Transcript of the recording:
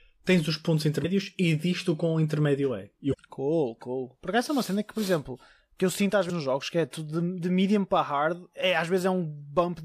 tens os pontos intermédios e disto com o intermédio é. E Cool, cool. Por essa é uma cena que, por exemplo, que eu sinto às nos jogos, que é tudo de, de medium para hard, é, às vezes é um bump